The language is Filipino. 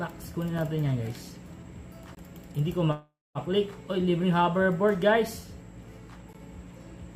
box. Kunin natin yan guys. Hindi ko maklik. Oy, libreng hoverboard guys.